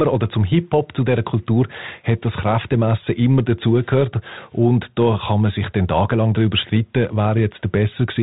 oder zum Hip-Hop, zu dieser Kultur, hat das Kräftemessen immer dazugehört. Und da kann man sich dann tagelang darüber streiten, wer jetzt der besser